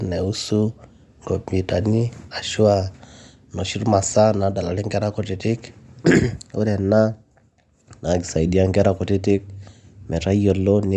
naihusu inkomputani ashua inoshi masaa naadalare inkera kutitik ore ena naa keisaidia inkera kutitik metayiolo